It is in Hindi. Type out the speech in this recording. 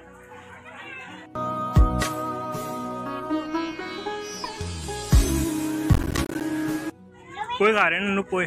पोए खा रहे हैं नन्नू पोए